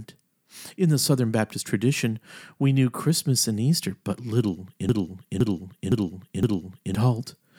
In the Southern Baptist tradition, we knew Christmas and Easter, but little in adult,